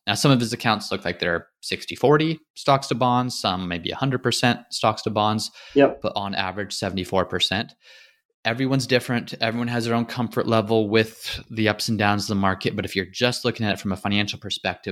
Now, some of his accounts look like they're 60 40 stocks to bonds, some maybe 100% stocks to bonds, yep. but on average, 74%. Everyone's different. Everyone has their own comfort level with the ups and downs of the market. But if you're just looking at it from a financial perspective,